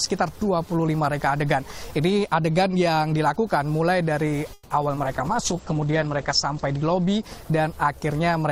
sekitar 25 reka adegan. Ini adegan yang dilakukan mulai dari awal mereka masuk, kemudian mereka sampai di lobi, dan akhirnya